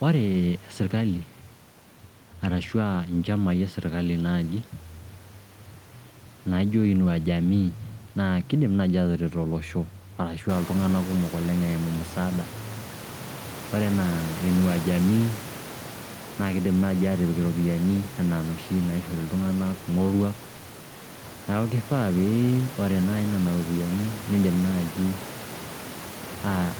Ore serikali arashu nchamai e serikali naaji naijo Inua Jamii naa kiidim nai ataret olosho arashu iltung'anak kumok oleng eimu msaada. Ore enaa Inua Jamii naa kiidim naai aatipik iropiyiani inoshi naishori iltung'anak morwak, neeku kifaa pee ore naai nena ropiyiani nidim naai aaki